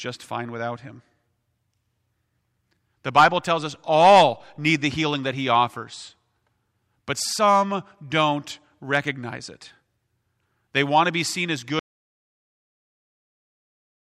just fine without him. The Bible tells us all need the healing that he offers, but some don't recognize it. They want to be seen as good